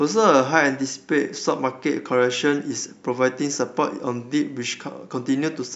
also a high anticipate stock market correction is providing support on dip which continue to